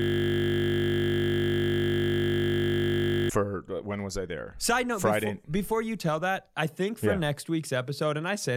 really, for uh, when was I there? Side note, Friday. Before, before you tell that, I think for yeah. next week's episode, and I say